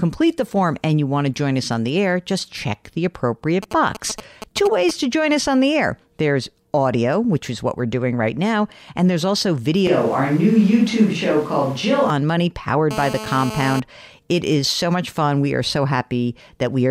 complete the form and you want to join us on the air, just check the appropriate box. Two ways to join us on the air. There's audio, which is what we're doing right now. And there's also video, our new YouTube show called Jill on Money, powered by The Compound. It is so much fun. We are so happy that we are